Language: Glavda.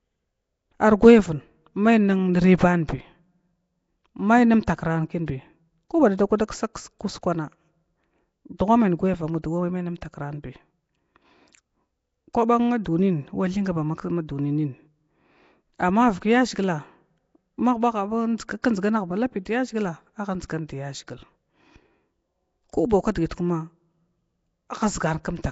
Argwayan mai rubanbi mai nmtakrabi, koba dada ka da ksak ksag kuskwana dugha man gwayava mund mai nmtakranbi kwaba duniya thung bama duniyin, amma vak yashiga mabahabaa nn kdʒgah ba lapidyaʒhigla kobau kdgitkuma aha ʒgan km